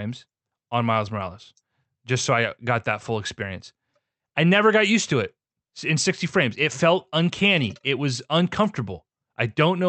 frames on Miles Morales, just so I got that full experience. I never got used to it in 60 frames. It felt uncanny. It was uncomfortable. I don't know